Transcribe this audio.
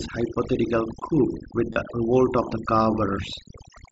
hypothetical coup with the revolt of the Kabars.